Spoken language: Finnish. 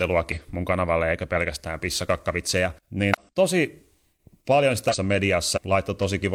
keskusteluakin mun kanavalle eikä pelkästään pissakakkavitsejä, niin tosi paljon sitä mediassa laittoi tosi kivoja